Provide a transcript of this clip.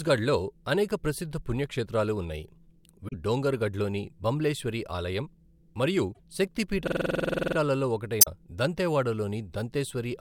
చత్తీస్గఢ్లో అనేక ప్రసిద్ధ పుణ్యక్షేత్రాలు ఉన్నాయి, డోంగర్ గఢ్లోని బంబ్లెేశ్వరి ఆలయం మరియు శక్తి పీఠాలలో ఒకటైన దంతెవాడలోని దంతేశ్వరి